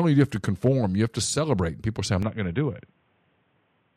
only do you have to conform, you have to celebrate. people say, "I'm not going to do it."